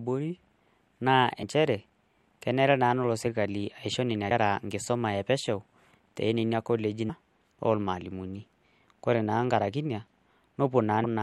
yaabori naa inchere kenare naa nelo serkali aisho nena kera nkisuma e pesho toonena keleji ornalimuni kore naa nkaraki ina nepuo naa